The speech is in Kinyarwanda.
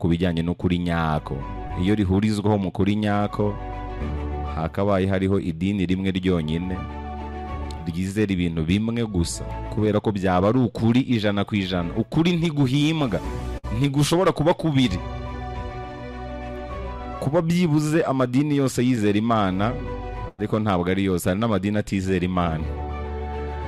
ku bijyanye n'ukuri nyako iyo rihurizwaho mu kuri nyako hakabaye hariho idini rimwe ryonyine ryizera ibintu bimwe gusa kubera ko byaba ari ukuri ijana ku ijana ukuri ntiguhimbwa ntigushobora kuba kubiri kuba byibuze amadini yose yizera imana ariko ntabwo ari yose hari n'amadini atizera imana